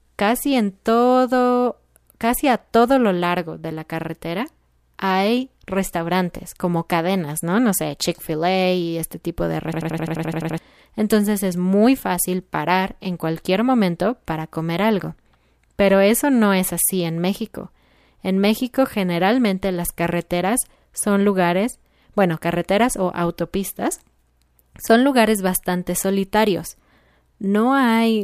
casi en todo, casi a todo lo largo de la carretera hay restaurantes como cadenas, ¿no? No sé, Chick-fil-A y este tipo de Entonces es muy fácil parar en cualquier momento para comer algo. Pero eso no es así en México. En México generalmente las carreteras son lugares, bueno, carreteras o autopistas, son lugares bastante solitarios. No hay